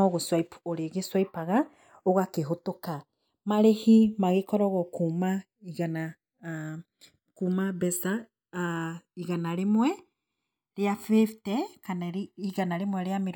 gũ swipe ũrĩgĩ swipe aga ũgakĩhĩtũka . Marĩhĩ magĩkoragwo kũma ĩgana kũma mbeca ĩgana rimwe rĩa fifty kana igana rĩmwe ríĩ